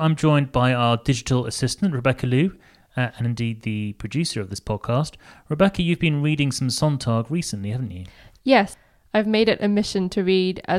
I'm joined by our digital assistant, Rebecca Liu, uh, and indeed the producer of this podcast. Rebecca, you've been reading some Sontag recently, haven't you? Yes, I've made it a mission to read as